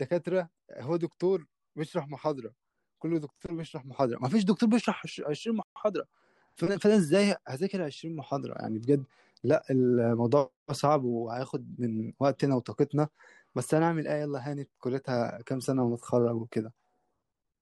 الدكاترة هو دكتور بيشرح محاضرة كل دكتور بيشرح محاضرة ما فيش دكتور بيشرح عش- 20 محاضرة فانا فانا ازاي هذاكر 20 محاضره يعني بجد لا الموضوع صعب وهياخد من وقتنا وطاقتنا بس انا اعمل ايه يلا هانت كليتها كام سنه ونتخرج وكده